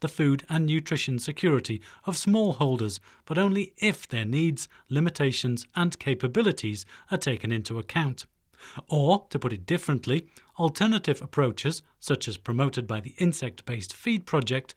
the food and nutrition security of smallholders, but only if their needs, limitations, and capabilities are taken into account. Or, to put it differently, alternative approaches, such as promoted by the insect based feed project,